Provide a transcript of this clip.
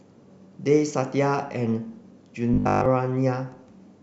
Dev Satya and